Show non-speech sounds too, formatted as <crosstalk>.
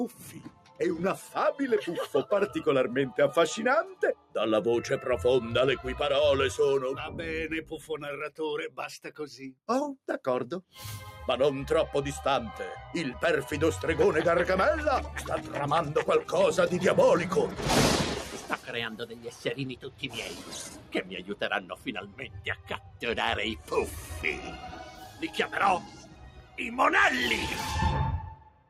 puffi e un affabile puffo <laughs> particolarmente affascinante dalla voce profonda le cui parole sono... Va bene, puffo narratore, basta così. Oh, d'accordo. Ma non troppo distante, il perfido stregone Gargamella sta tramando qualcosa di diabolico. Sta creando degli esserini tutti miei che mi aiuteranno finalmente a catturare i puffi. Li chiamerò i monelli!